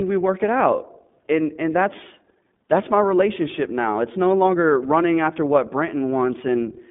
we work it out and, and that's, that's my relationship now. It's no longer running after what Brenton wants, and,